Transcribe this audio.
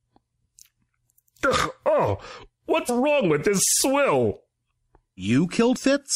Ugh, oh, what's wrong with this swill? You killed Fitz?